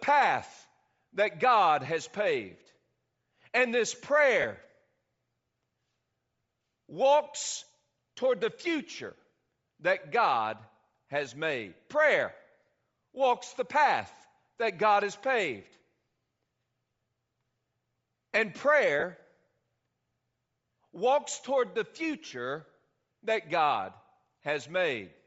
path that God has paved. And this prayer walks toward the future that God has made. Prayer walks the path that God has paved. And prayer walks toward the future that God has made.